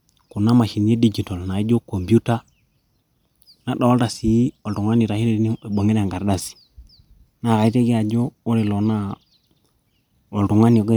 kuna mashinini e digital naijo computer nadolta sii oltung'ani oitashito tine oibung'ita enkardasi naa kaiteki ajo ore ilo naa oltung'ani ogira